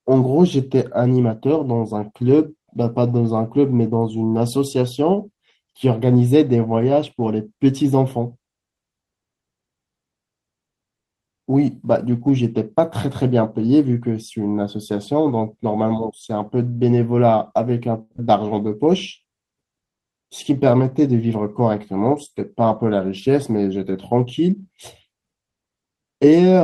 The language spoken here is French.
En gros, j'étais animateur dans un club, bah, pas dans un club, mais dans une association qui organisait des voyages pour les petits-enfants. Oui, bah, du coup, j'étais pas très très bien payé vu que c'est une association, donc normalement, c'est un peu de bénévolat avec un peu d'argent de poche, ce qui me permettait de vivre correctement. C'était pas un peu la richesse, mais j'étais tranquille. Et